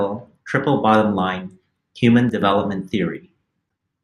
triple bottom line, human development theory.